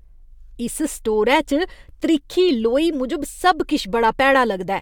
इस स्टोरै च त्रिक्खी लोई मूजब सब किश बड़ा भैड़ा लगदा